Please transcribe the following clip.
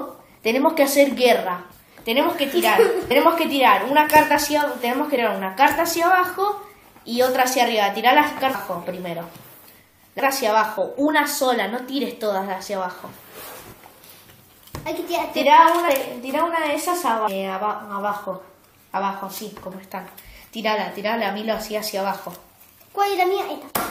tenemos que hacer guerra. Tenemos que tirar. tenemos que tirar una carta hacia tenemos que tirar una carta hacia abajo y otra hacia arriba. Tirar las cartas abajo primero. carta hacia abajo, una sola, no tires todas hacia abajo. Tira una de, tira una de esas eh, abajo, abajo, abajo, así como están. Tírala, tirala, Milo, así hacia abajo. ¿Cuál es la mía? Esta.